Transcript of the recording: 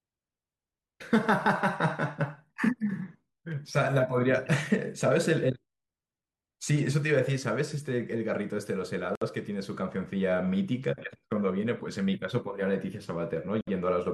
O sea, la podría. ¿Sabes el, el- Sí, eso te iba a decir, ¿sabes este el garrito este de los helados que tiene su cancioncilla mítica? Cuando viene, pues en mi caso pondría a Leticia Sabater, ¿no? Yendo a las